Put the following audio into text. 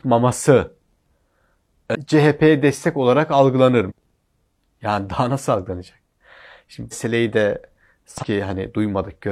çıkartmaması CHP'ye destek olarak algılanır Yani daha nasıl algılanacak? Şimdi meseleyi de sanki hani duymadık,